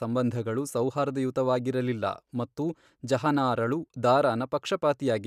ಸಂಬಂಧಗಳು ಸೌಹಾರ್ದಯುತವಾಗಿರಲಿಲ್ಲ ಮತ್ತು ಜಹಾನಾರಳು ದಾರಾನ ಪಕ್ಷಪಾತಿಯಾಗಿದ್ದಳು.